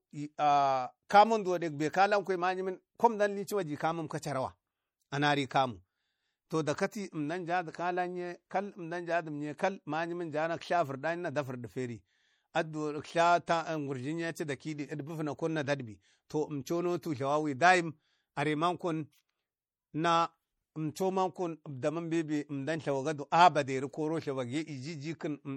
a kamon duwan dek ben kalan kwaya mayimin kon edal micima ji kamo aca rawa a nari kamo to da kati emdan jadu kalan ye kal emdan jadum yaye kal mayinun janak tla vardanna da vardi feri adeye uktla te gurjliye aci da kide edbi vanakon na dadbi to emco no tu tlawawi dayim be mankon na emcomankon ebdamin bebe emdan jlawadu a baderi koro jlawage ee jijiken